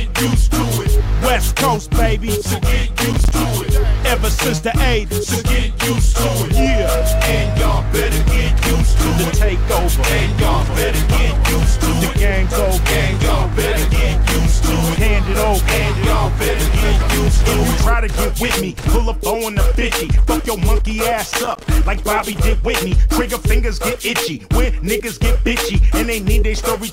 used to it. West Coast, baby, so get used to it. Ever since the 80s, so get used to it. Who try to get with me? Pull up on the 50. Fuck your monkey ass up like Bobby did Whitney. Trigger fingers get itchy when niggas get bitchy and they need their story